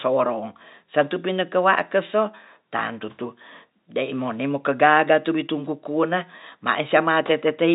satu pine kewa kese tantu deimo nemo kegaga tuwi tukung kukuna maesa ma te te tei